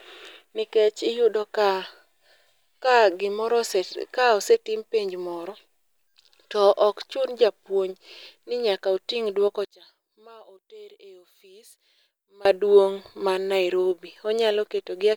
nikech iyudo ka, ka osetim penj moro to ok chun japuonj ni nyaka oting' dwokocha ma oter e ofis maduong' man Nairobi, onyalo ketogi